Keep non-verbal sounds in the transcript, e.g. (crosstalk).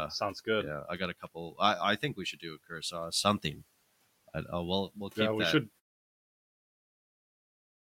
sounds good. Yeah, I got a couple. I, I think we should do a Curacao something. I, uh, we'll we'll keep yeah, we that should, for a surprise. We should do that sometime. Yeah. (laughs)